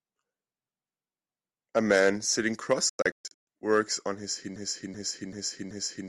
A man sitting crosslegged works on his Hindu